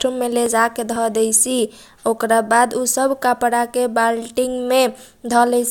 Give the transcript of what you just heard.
बाथरुममे जाके बालटीनमे धलैसी